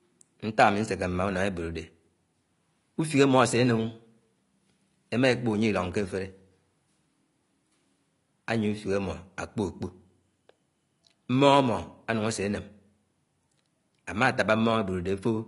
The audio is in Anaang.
nték ntélé along atem anye akud nte alitiam ké efió adé túọhó-túọhó afúd áwo tódó mkpó adé iném ké isọng áfó atódó mkpó adé anèm awõ ntoom ená àfúd nyén